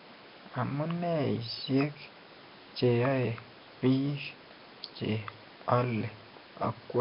Amuneishek cheyae bik cheyale